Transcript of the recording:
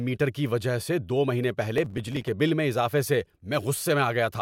Metre کی وجہ سے دو مہینے پہلے بجلی کے بل میں اضافے سے میں غصے میں آ گیا تھا۔